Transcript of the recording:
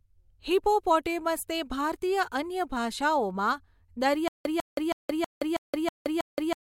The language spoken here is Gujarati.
હિપોપોટેમસને ભારતીય અન્ય ભાષાઓમાં દરિયાઈ જળઘોડો